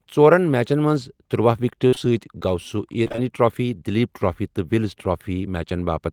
ژورَن میچن منٛز تروہ وکٹَو سۭتۍ گوٚو سُہ ایرانی ٹرافی، دلیپ ٹرافی، تہٕ ولز ٹرافی میچن باپتھ